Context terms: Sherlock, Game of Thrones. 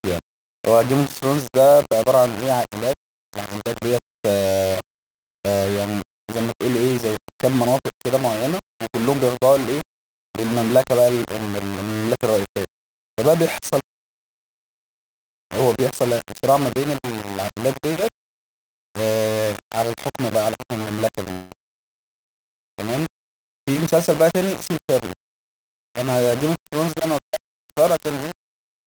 يعني هو جيم اوف ثرونز ده عبارة عن ايه عائلات العائلات ديت آه، آه يعني زي ما تقول ايه زي حكام مناطق كده معينه وكلهم بيخضعوا لايه للمملكه بقى الام المملكه الرئيسيه فبقى بيحصل هو بيحصل صراع ما بين العائلات ديت آه على الحكم بقى على حكم المملكه دي تمام في مسلسل بقى تاني اسمه شيرلوك انا جيم اوف ثرونز ده انا قلت لك باختصار عشان ايه